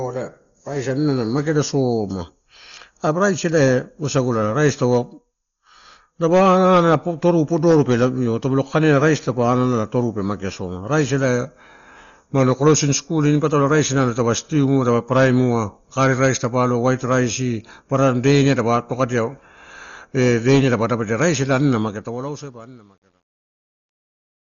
anina na mageala sooma. Apuku raisi ela wasagula raisi dapa taupe ana ana toru podo auru pelo io, are taupolo kanea raisi taupe ana ana toru apuku pe magea soma. Raisi ela umano closing school inipataloai raisi dapa alo, white raisi, papara deniai dapa atokadia, eh deniai dapa adapudia raisi ela aninala mageala. Taupa tausaiaba are ena paautoai